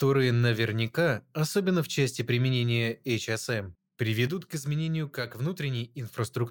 которые наверняка, особенно в части применения HSM, приведут к изменению как внутренней инфраструктуры,